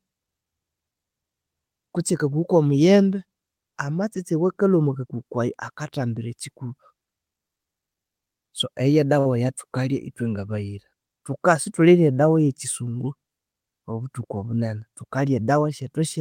kutsi akakuku oko muyembe, amatsitsi awakalhwa omwa kakuku ayo akathambira ekikuba. So eyo yedawa eyathukalya ithwe nabayira, tuka sithulirya edawa eya kyisungu obuthuku bunene, thukalhya edawa syethu